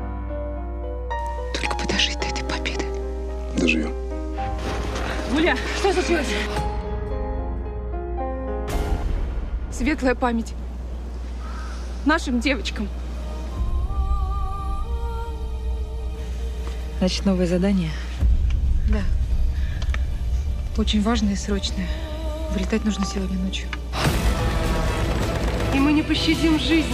заживем. Гуля, что случилось? Светлая память нашим девочкам. Значит, новое задание? Да. Очень важное и срочное. Вылетать нужно сегодня ночью. И мы не пощадим жизни